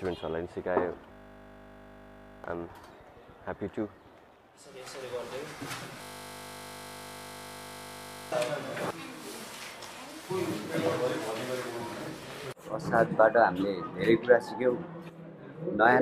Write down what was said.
पार्टिसिपेन्ट्सहरूलाई पनि सिकाएँ I'm happy to एउटा प्रसादबाट हामीले धेरै कुरा सिक्यौँ नयाँ